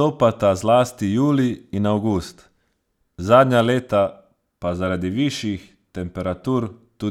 izstopata zlasti julij in avgust, zadnja leta pa zaradi višjih temperatur tudi